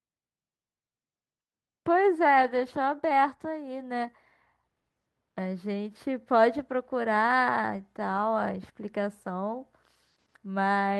Pois é, deixou aberto aí, né? A gente pode procurar e tal a explicação. Mas,